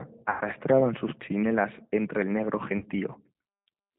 arrastraban sus chinelas entre el negro gentío